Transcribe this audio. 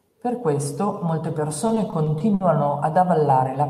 Per questo molte persone continuano a avallare la